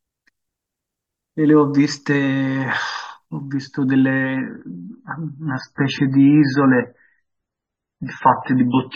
e le ho viste, ho visto delle, una specie di isole fatte di bottiglie